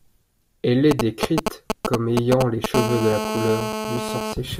Elle est décrite comme ayant les cheveux de la couleur du sang séché.